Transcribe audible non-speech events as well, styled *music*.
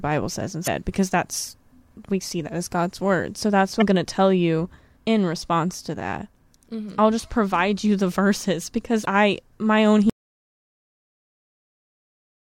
Bible says instead because that's, we see that as God's word. So that's going to tell you in response to that. Mm-hmm. I'll just provide you the *laughs* verses because I, my own human